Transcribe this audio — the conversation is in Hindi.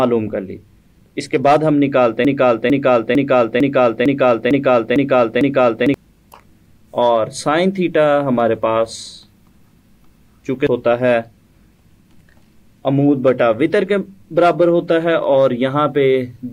मालूम कर ली इसके बाद हम निकालते और साइन थीटा हमारे पास चूंकि होता है अमूद बटा वितर के बराबर होता है और यहाँ पे